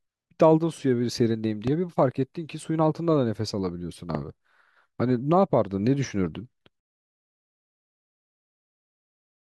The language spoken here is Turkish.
Daldın suya bir serinleyeyim diye bir fark ettin ki suyun altında da nefes alabiliyorsun abi. Hani ne yapardın ne düşünürdün?